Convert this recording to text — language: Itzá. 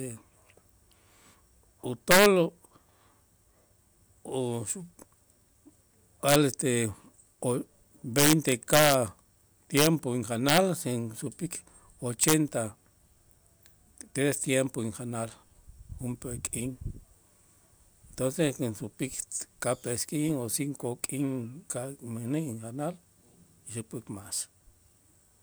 utool uxup al este veinte ka tiempo injanal sensupik ochenta tres tiempo injanal junp'ee k'in, entoces insupik ka'p'ee k'in o cinco k'in inka'aj inmanej injanal inxupu' mas.